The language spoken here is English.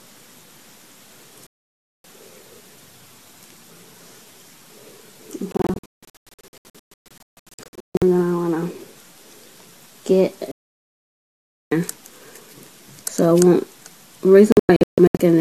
you're going to want to get can. So won't, the reason why you're making